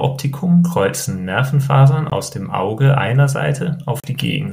opticum kreuzen Nervenfasern aus dem Auge einer Seite auf die